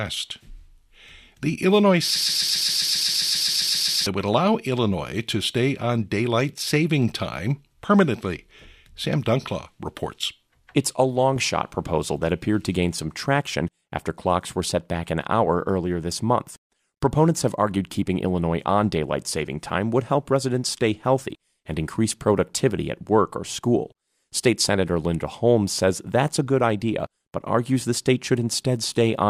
arrest. The Illinois Senate that would allow Illinois to stay on daylight saving time permanently. Sam Dunklau reports. It's a long shot proposal that appeared to gain some traction after clocks were set back an hour earlier this month. Proponents have argued keeping Illinois on daylight saving time would help residents stay healthy and increase productivity at work or school. State Senator Linda Holmes says that's a good idea, but argues the state should instead stay on